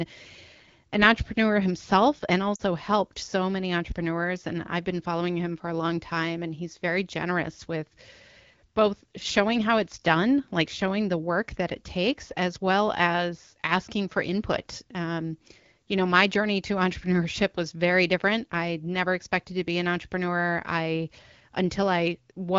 an entrepreneur himself and also helped so many entrepreneurs, and I've been following him for a long time. And he's very generous with both showing how it's done, like showing the work that it takes, as well as asking for input. Um, you know, my journey to entrepreneurship was very different. I never expected to be an entrepreneur. I until I